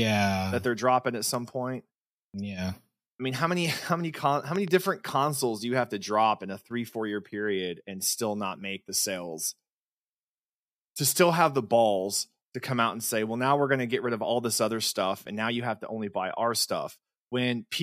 Yeah. That they're dropping at some point. Yeah. I mean, how many how many con- how many different consoles do you have to drop in a three four year period and still not make the sales? To still have the balls to come out and say, well, now we're going to get rid of all this other stuff, and now you have to only buy our stuff when